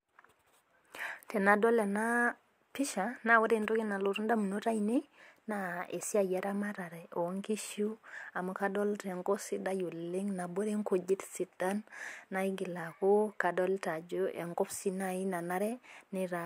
Tenadol enaapisha naore entoki nalotu indamunot ainei na esiai eramatare oonkishu amu adolita enkop sidai oleng nabore ngujit sidan naigil akuu enkop naaji nanare neeku